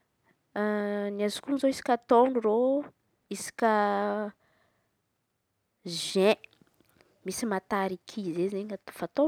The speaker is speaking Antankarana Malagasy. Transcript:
Ny azoko on̈o izen̈y isaky taôno reo isaky ziain misy matariky izen̈y fataôn-dreo;